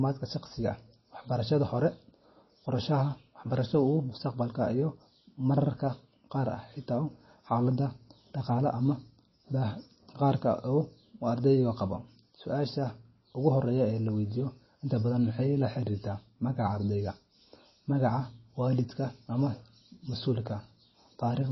shaqsiga ah, waxbarashadii hore, qorshaha waxbarasho ee mustaqbalka, iyo mararka qaar xitaa xaaladdiisa dhaqaale ama baahiyaha gaarka ah ee uu ardaygu qabo. Su’aalaha ugu horreeya ee la weydiiyo inta badan waxay la xiriiraan magaca ardayga, magaca waalidka ama mas’uulka, taariikhda